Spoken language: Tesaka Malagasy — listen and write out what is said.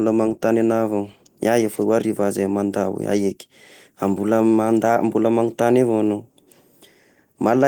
mbola manontany agna avao? Iaho efa ho arivo aho izay mandahy hoe: ah eky a mbola mandahy a mbola manontagny avao agnao, malay